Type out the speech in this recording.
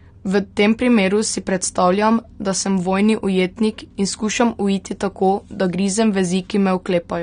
V tem primeru si predstavljam, da sem vojni ujetnik in skušam uiti tako, da grizem vezi, ki me oklepajo.